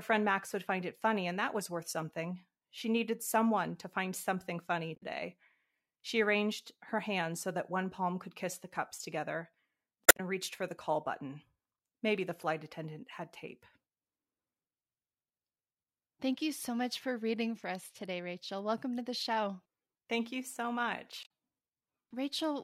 friend Max would find it funny, and that was worth something. She needed someone to find something funny today. She arranged her hands so that one palm could kiss the cups together, reached for the call button. Maybe the flight attendant had tape. Thank you so much for reading for us today, Rachel. Welcome to the show. Thank you so much. Rachel,